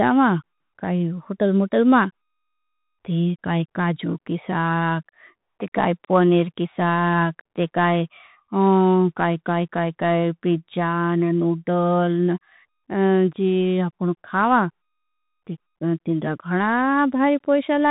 जामा काई होटल मुटल मा। ती काई काजू की साख ती काई पनेर की साख ती काई काई। काई काई पिजान नूडल जी आपको खामा ती तीन गणा भारी। पोईशा